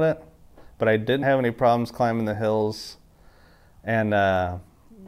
it. But I didn't have any problems climbing the hills, and uh,